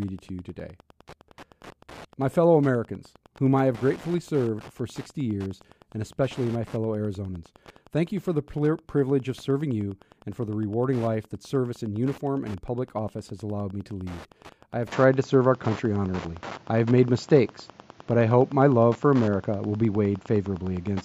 read it to you today. My fellow Americans, whom I have gratefully served for 60 years, and especially my fellow Arizonans, thank you for the privilege of serving you and for the rewarding life that service in uniform and in public office has allowed me to lead. I have tried to serve our country honorably. I have made mistakes, but I hope my love for America will be weighed favorably against